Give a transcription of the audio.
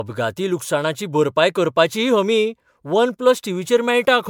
अपघाती लुकसाणाची भरपाय करपाचीय हमी वन प्लस टीव्हीचेर मेळटा